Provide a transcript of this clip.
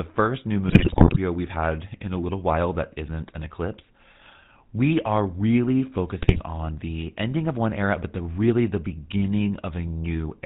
first new moon in Scorpio we've had in a little while that isn't an eclipse, we are really focusing on the ending of one era, but the really the beginning of a new